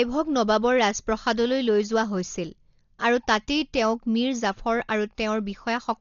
ক্লাইভক নবাবৰ ৰাজপ্ৰসাদলৈ লৈ যোৱা হৈছিল আৰু তাতেই তেওঁক মীৰ জাফৰ আৰু তেওঁৰ বিষয়াসকলে